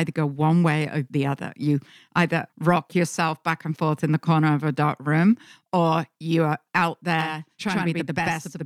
either go one way or the other. You either rock yourself back and forth in the corner of a dark room, or you are out there trying to be the best of the